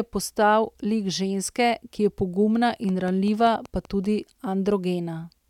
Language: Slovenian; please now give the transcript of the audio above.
postal lik ženske, ki je pogumna in ranljiva pa tudi androgena.